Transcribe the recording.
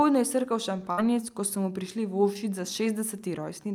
dopoldne je srkal šampanjec, ko so mu prišli voščit za šestdeseti rojstni